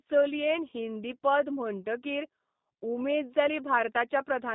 चलयेन हिंदी पद म्हणटकीर उमेद जाली भारताच्या